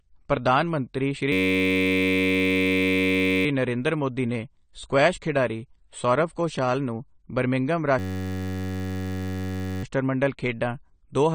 ਪ੍ਰਧਾਨ ਮੰਤਰੀ, ਸ਼੍ਰੀ ਨਰਿੰਦਰ ਮੋਦੀ ਨੇ ਸਕੁਐਸ਼ ਖਿਡਾਰੀ ਸੌਰਵ ਘੋਸ਼ਾਲ ਨੂੰ ਬਰਮਿੰਘਮ ਰਾਸ਼ਟਰਮੰਡਲ ਖੇਡਾਂ ਦੋ